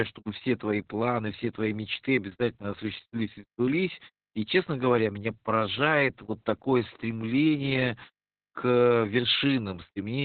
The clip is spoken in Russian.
чтобы все твои планы, все твои мечты обязательно осуществились и сбылись. И, честно говоря, меня поражает вот такое стремление к вершинам, стремление